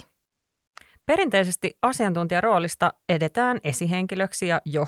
Perinteisesti asiantuntijaroolista edetään esihenkilöksi ja